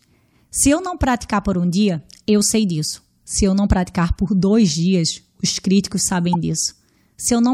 Se eu não praticar por um dia, eu sei disso. Se eu não praticar por dois dias, os críticos sabem disso. Se eu não